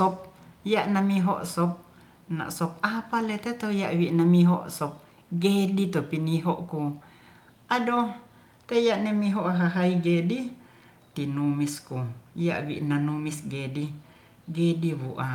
sok ya namiho sok na sok apalete toyana miho sok gedi to piniho ko adoh teya ne miho hahai gedi tinumis kong ya wi nanomis gedi didi wuan